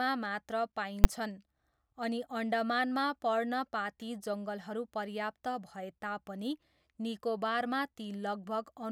मात्र पाइन्छन् अनि अन्डमानमा पर्णपाती जङ्गलहरू पर्याप्त भए तापनि निकोबारमा ती लगभग